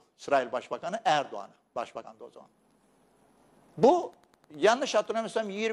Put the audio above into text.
İsrail Başbakanı Erdoğan'ı. Başbakan da o zaman. Bu yanlış hatırlamıyorsam